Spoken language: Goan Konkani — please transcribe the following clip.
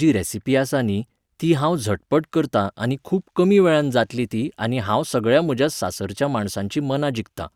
रेसीपी आसा न्ही, ही हांव झटपट करतां आनी खूब कमी वेळांत जातली ती आनी हांव सगळ्या म्हज्या सासरच्या माणसांचीं मनां जिखतां.